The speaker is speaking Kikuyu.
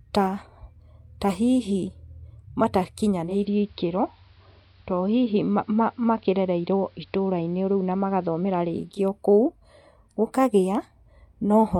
ta, ta hihi matakinyanĩirie ikĩro, tondũ hihi ma, ma, makĩrereirwo o itũrainĩ rĩu na rĩngĩ magathomera rĩngĩ okũu, gũkagĩa na ũhoro